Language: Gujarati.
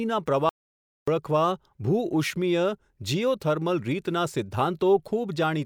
પ્રવાહોને ઓળખવા ભૂ ઉષ્મીય, જીઓથર્મલ રીતના સિદ્ધાંતો ખૂબ જાણીતા